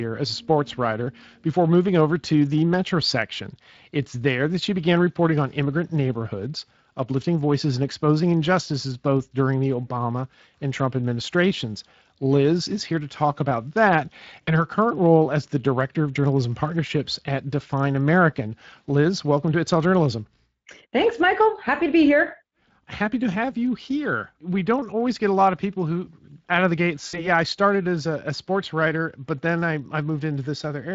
as a sports writer before moving over to the Metro section. It's there that she began reporting on immigrant neighborhoods, uplifting voices, and exposing injustices both during the Obama and Trump administrations. Liz is here to talk about that and her current role as the Director of Journalism Partnerships at Define American. Liz, welcome to It's All Journalism. Thanks, Michael. Happy to be here happy to have you here. We don't always get a lot of people who out of the gate say, yeah, I started as a, a sports writer, but then I, I moved into this other